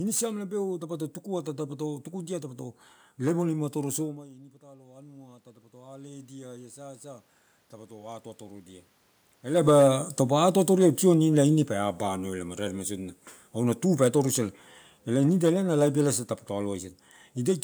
ini simelaia dapato tukudia, tukudia lepolimu atorosomaina oh nu a tadapato aledia ia, sa, sa, puto ato atorodia elaba taupe atoria ela ine pe amalo ela. Mudo tupe atoroisala elai nida elana nida iai laip asa ta alo aisada ida